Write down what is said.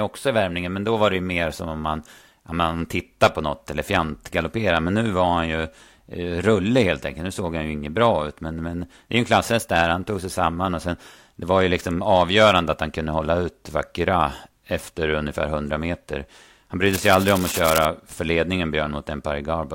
också i värmningen, men då var det ju mer som om man, om man tittar på något eller fjantgalopperar. Men nu var han ju eh, rulle helt enkelt. Nu såg han ju inget bra ut, men, men det är ju en klasshäst där. Han tog sig samman och sen det var ju liksom avgörande att han kunde hålla ut Vakira efter ungefär 100 meter. Han brydde sig aldrig om att köra för ledningen Björn mot Empire Garba,